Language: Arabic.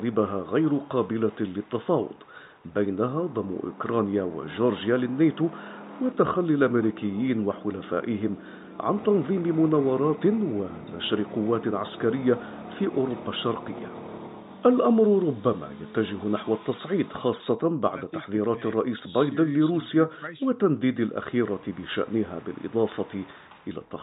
مطالبها غير قابلة للتفاوض بينها ضم أوكرانيا وجورجيا للناتو وتخلي الأمريكيين وحلفائهم عن تنظيم مناورات ونشر قوات عسكرية في أوروبا الشرقية الأمر ربما يتجه نحو التصعيد خاصة بعد تحذيرات الرئيس بايدن لروسيا وتنديد الأخيرة بشأنها بالإضافة إلى